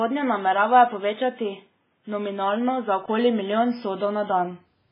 nameravajo povečati nominalno za okoli milijon sodov na dan.